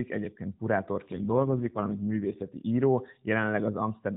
egyébként kurátorként dolgozik, valamint művészeti író, jelenleg az Amsterdami